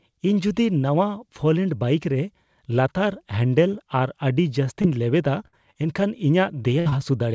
ᱤᱧ ᱡᱩᱫᱤ ᱱᱟᱣᱟᱼᱯᱷᱟᱝᱞᱮᱰ ᱵᱟᱭᱤᱠ ᱠᱚᱨᱮ ᱞᱟᱛᱟᱨ ᱦᱟᱱᱰᱮᱞ ᱵᱟᱨ ᱠᱚ ᱟᱹᱰᱤ ᱡᱟᱹᱥᱛᱤᱧ ᱞᱮᱣᱮᱫᱟ ᱮᱱᱠᱷᱟᱱ ᱤᱧᱟᱹᱜ ᱫᱮᱭᱟ ᱦᱟᱹᱥᱩ